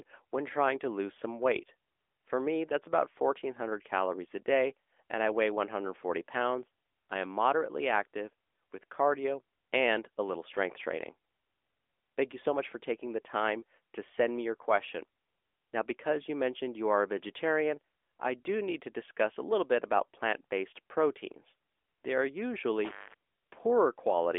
when trying to lose some weight. For me, that's about 1400 calories a day, and I weigh 140 pounds. I am moderately active with cardio and a little strength training. Thank you so much for taking the time to send me your question. Now, because you mentioned you are a vegetarian, I do need to discuss a little bit about plant based proteins. They are usually poorer quality